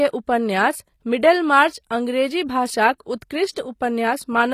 के उपन्यास मिडेलमार्च अङ्ग्रेजी भाषाक उत्कृष्ट उपन्यास मानल